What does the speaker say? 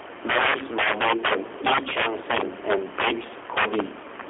Louis Mountbatten Yee Chia Hsing and Babes Conde